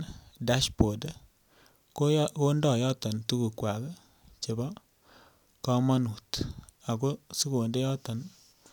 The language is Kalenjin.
dashbod kondo yoton tugukwak chebo kamanut ago asi konde yoton